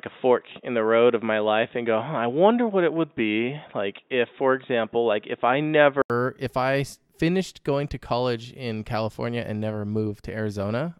a fork in the road of my life and go, huh, I wonder what it would be like if, for example, like if I never, if I finished going to college in California and never moved to Arizona,